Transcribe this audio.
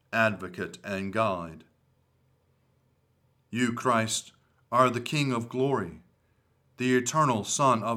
advocate and guide. You, Christ, are the King of glory, the eternal Son of